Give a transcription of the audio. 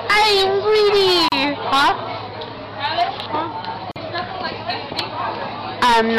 I am greedy! Huh? I'm